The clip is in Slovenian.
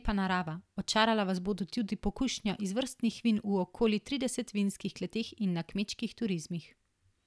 narava, očarala vas bo tudi pokušnja izvrstnih vin v okoli tridesetih vinskih kleteh in na kmečkih turizmih.